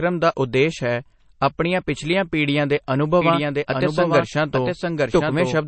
ਦਾ ਉਦੇਸ਼ ਹੈ ਆਪਣੀਆਂ ਪਿਛਲੀਆਂ ਪੀੜ੍ਹੀਆਂ ਦੇ ਅਨੁਭਵਾਂ ਅਤੇ ਸੰਘਰਸ਼ਾਂ ਤੋਂ ਢੁਕਵੇਂ ਸ਼ਬਦ